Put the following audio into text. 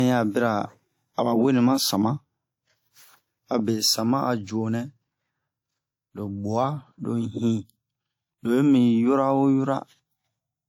ya bira a ba weni ma sama abe sama a juwo nɛ lo bu'a lo hin lo yi mi yoro wo yoro